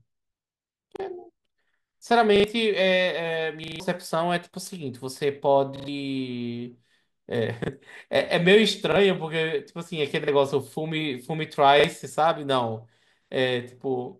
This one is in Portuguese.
É, Sinceramente, é, é, minha concepção é tipo o seguinte: você pode. É, é, é meio estranho, porque, tipo assim, aquele negócio, fume, fume twice, sabe? Não. É, tipo,